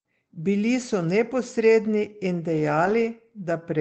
Bili so neposredni in dejali, da